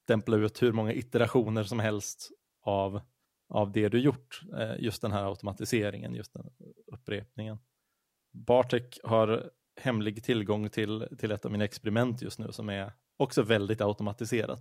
stämpla ut hur många iterationer som helst av, av det du gjort. Eh, just den här automatiseringen, just den upprepningen. Bartek har hemlig tillgång till, till ett av mina experiment just nu som är också väldigt automatiserat.